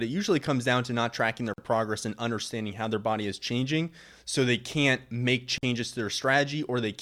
it usually comes down to not tracking their progress and understanding how their body is changing so they can't make changes to their strategy or they